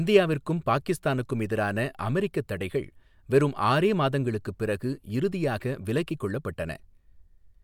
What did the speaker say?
இந்தியாவிற்கும் பாகிஸ்தானுக்கும் எதிரான அமெரிக்கத் தடைகள் வெறும் ஆறே மாதங்களுக்குப் பிறகு இறுதியாக விலக்கிக் கொள்ளப்பட்டன.